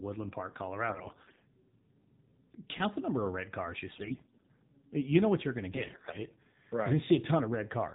Woodland Park, Colorado, count the number of red cars you see. You know what you're going to get, right? Right. You're going to see a ton of red cars